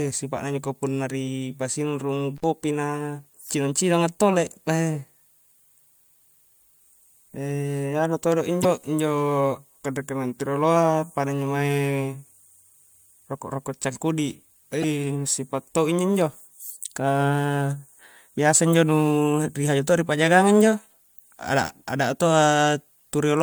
sipa'na injo punna ri pasi inung rung kopi na cidong-cidong a'tole anu todo injo-injo kanre-kanreangang tu rioloa pada injo mae roko'-roko' cangkudi' nu'sipa to injo-njo ka biasa njo nu rihaju to ri pa'jagang a injo, ada'-ada'a tu rioloa